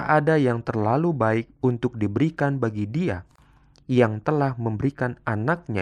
ada yang terlalu baik untuk diberikan bagi dia yang telah memberikan anaknya